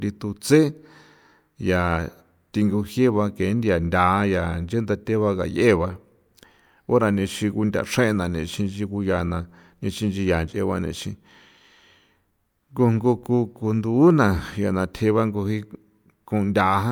dithusjen ncha thinguje ba nthia ntha jee ba the ba ngache ba kunthchre ba ixin ko yaa kun ko thugu na ncha na tsji ba thi ji kunthga